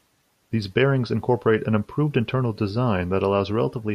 These bearings incorporate an improved internal design that allows relatively